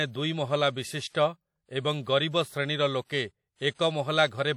ଦୁଇମହଲା ବିଶିଷ୍ଟ ଏବଂ ଗରିବ ଶ୍ରେଣୀର ଲୋକେ ଏକ ମହଲା ଘରେ